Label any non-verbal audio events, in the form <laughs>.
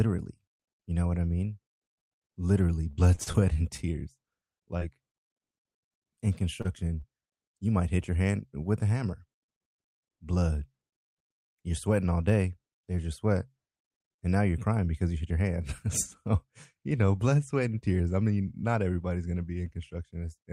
literally. You know what I mean? Literally, <laughs> blood, sweat, and tears. Like in construction, you might hit your hand with a hammer. Blood. You're sweating all day, there's your sweat. And now you're mm. crying because you hit your hand. <laughs> so, you know, blood, sweat, and tears. I mean, not everybody's going to be in construction